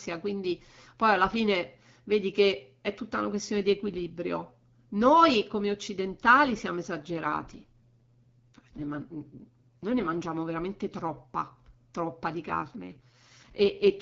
quindi poi alla fine vedi che è tutta una questione di equilibrio. Noi come occidentali siamo esagerati, ne man- noi ne mangiamo veramente troppa, troppa di carne. E, e